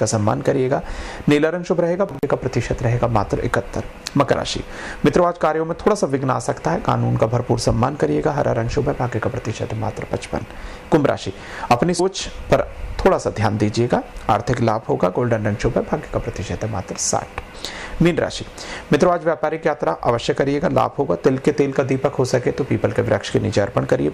का सम्मान करिएगा नीला रंग शुभ रहेगा पुण्य का प्रतिशत रहेगा मात्र इकहत्तर मकर राशि मित्रों आज कार्यों में थोड़ा सा विघ्न आ सकता है कानून का भरपूर सम्मान करिएगा हरा रंग शुभ है भाग्य का प्रतिशत मात्र पचपन कुंभ राशि अपनी सोच पर थोड़ा सा ध्यान दीजिएगा आर्थिक लाभ होगा गोल्डन रंग शुभ है भाग्य का प्रतिशत मात्र साठ मीन राशि मित्रों आज व्यापारिक यात्रा अवश्य करिएगा लाभ होगा तिल के तेल का दीपक हो सके तो पीपल के वृक्ष के नीचे अर्पण करिए